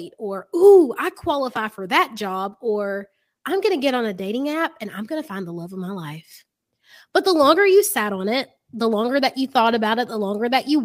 or, ooh, I qualify for that job, or I'm going to get on a dating app and I'm going to find the love of my life? But the longer you sat on it, the longer that you thought about it, the longer that you